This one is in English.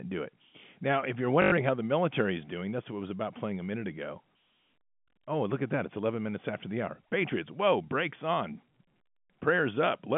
do it. Now, if you're wondering how the military is doing, that's what was about playing a minute ago. Oh, look at that. It's 11 minutes after the hour. Patriots, whoa, breaks on. Prayers up.